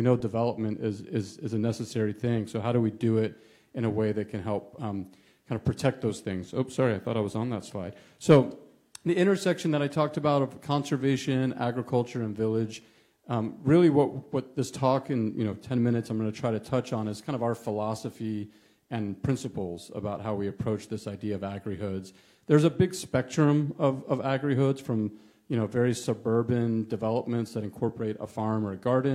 know development is, is, is a necessary thing, so how do we do it in a way that can help um, kind of protect those things? Oops, sorry, I thought I was on that slide. So the intersection that I talked about of conservation, agriculture, and village, um, really what, what this talk in you know 10 minutes I'm gonna try to touch on is kind of our philosophy and principles about how we approach this idea of agrihoods. There's a big spectrum of, of agrihoods from you know, very suburban developments that incorporate a farm or a garden